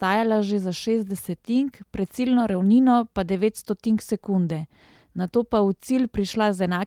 zaostajala že za šest desetink, pred ciljno ravnino pa devet stotink sekunde, nato pa v cilj prišla z